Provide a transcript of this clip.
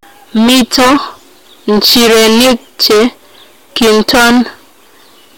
mito nchirenik che kinton